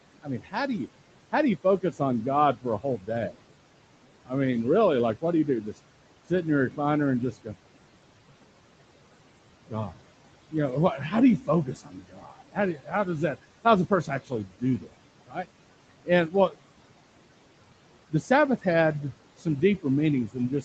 I mean, how do you, how do you focus on God for a whole day? I mean, really, like, what do you do? Just sit in your recliner and just go, God. You know, what, how do you focus on God? How, do you, how does that, how does a person actually do that, right? And well, the Sabbath had some deeper meanings than just someone